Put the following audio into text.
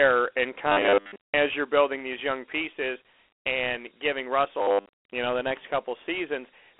there and kind of as you're building these young pieces and giving Russell, you know, the next couple seasons